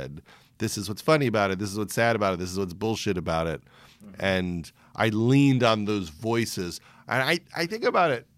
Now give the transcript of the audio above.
"This is what's funny about it. This is what's sad about it. This is what's bullshit about it." Mm-hmm. And I leaned on those voices, and I I think about it,